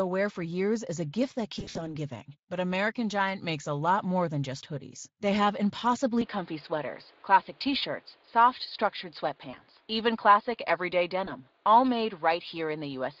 they'll wear for years is a gift that keeps on giving. But American Giant makes a lot more than just hoodies. They have impossibly comfy sweaters, classic t shirts, soft, structured sweatpants, even classic everyday denim, all made right here in the